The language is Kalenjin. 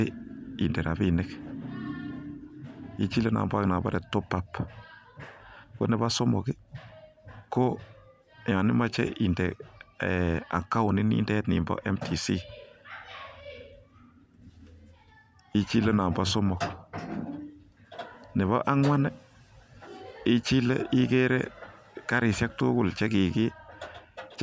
inde rabinik ichile non bo oeng nombore top up . Ko nebo somok ko yon imoche inde account inindet ninbo MTC ichile nonbo somok. Nebo ang'wan, ichile, igere karishek tugul che